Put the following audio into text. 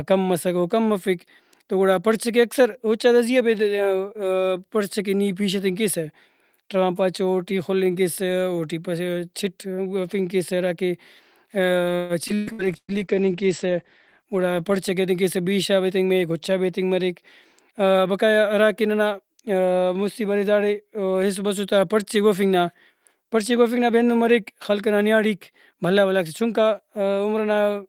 کم مسک او کم ارفک تو گڑا پڑچ کہ اکثر اُچاتا زیہا بھی پڑچ کہ نی پیش ہتنگ کیسہ ٹرغان پاچو ٹی خُلنگ کیسہ اوٹی چٹ گوفنگ کیسہ ہرا کہ چیلک مریک چیلک کننگ کیسہ گڑا پڑچ ئکہ ہتنگ کیس بیشا بھی ہتنگ مریک اُچا بھی ہتنگ مریک بقایا ہراکہ ننا مُستی برے داڑے ایسر بسر تا پڑچے گوفنگ نا پڑچے گوفنگ نا بھی ہندن مریک خلق ئنا نیاڑیک بھلا بھلا کہ چُنکا عمر ئنا